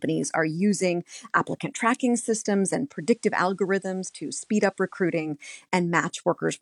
companies are using applicant tracking systems and predictive algorithms to speed up recruiting and match workers